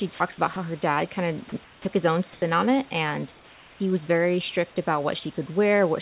she talks about how her dad kind of took his own spin on it and he was very strict about what she could wear, what